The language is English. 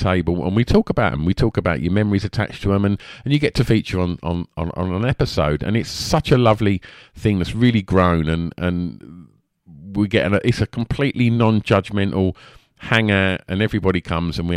table and we talk about them. We talk about your memories attached to them and, and you get to feature on, on, on, on an episode. And it's such a lovely thing that's really grown and, and we get a, it's a completely non judgmental hangout and everybody comes and we